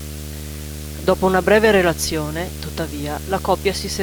Dopo una breve relazione, tuttavia, la coppia si